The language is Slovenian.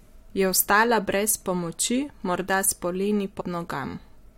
Je ostala brez pomoči, morda s poleni pod nogam?